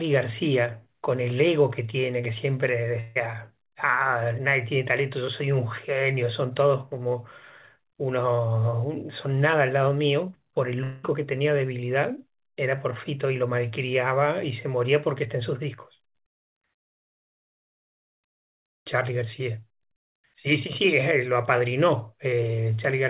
García, con el ego que tiene, que siempre decía, ah, nadie tiene talento, yo soy un genio, son todos como unos, un- son nada al lado mío, por el único que tenía debilidad era por Fito y lo malcriaba y se moría porque está en sus discos. Charly García. Sí, sí, sí, eh, lo apadrinó. Eh, Charly